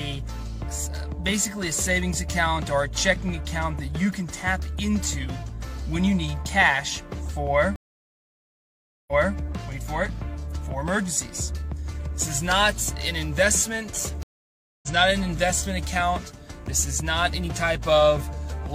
a basically a savings account or a checking account that you can tap into when you need cash for, wait for it, for emergencies. This is not an investment. not an investment account. This is not any type of